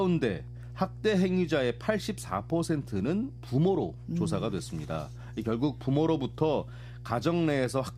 가운데 학대 행위자의 84%는 부모로 음. 조사가 됐습니다. 결국 부모로부터 가정 내에서